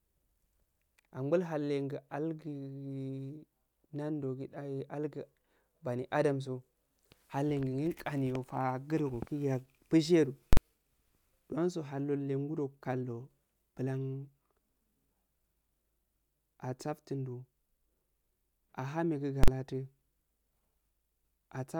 anbul hallengu algu nanddo algu bani adam so halengu enqaniyo tagudoh gokigi yapushihedu duhango hallclon gu do lkaddo bullah atsaftunddo aha megu galatu